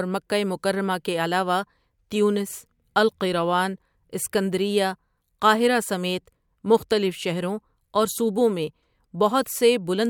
مکہ مکرمہ کے علاوہ تیونس ، القیراوان ، اسکندریہ ، قاہرہ سمیت مختلف شہروں اور صوبوں میں بہت سے بلند